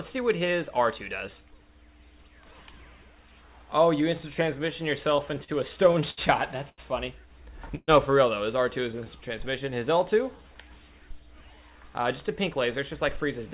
let's see what his R2 does. Oh, you instant transmission yourself into a stone shot. That's funny. No, for real though, his R2 is instant transmission. His L2, uh, just a pink laser. It's just like Frieza's